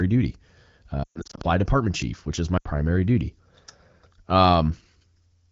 duty, uh, and the supply department chief, which is my primary duty. Um,